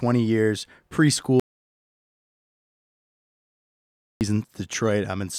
20 years, preschool He's in Detroit, I'm in